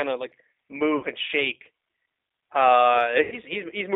kind of like move and shake uh he's he's he's